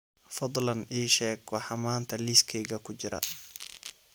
fadlan ii sheeg waxa maanta liiskayga ku jira